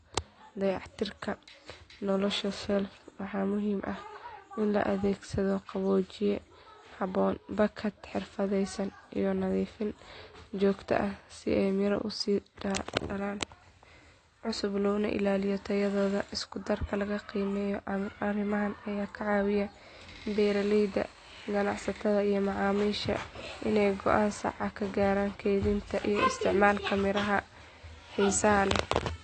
dayactirka nolosha shelf waxaa muhiim ah in la adeegsado qaboojiye habboon baakad xirfadaysan iyo nadiifin joogto ah si ay miro u sii ahaadaan cusub loona ilaaliyo tayadooda isku darka lagu qiimeeyo arrimahan ayaa ka caawiya beeraleyda ganacsatada iyo macaamiisha inay go’aan sax ah ka gaaraan kaydinta iyo isticmaalka miraha xiisaha leh.